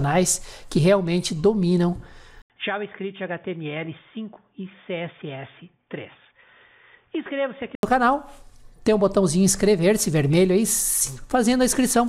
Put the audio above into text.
que realmente dominam JavaScript, HTML5 e CSS3. Inscreva-se aqui no canal, tem um botãozinho inscrever-se vermelho aí. Fazendo a inscrição,